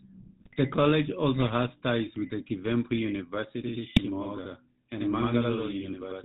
The college also has ties with the Kuvempu University, Shimoga; and Mangalore University.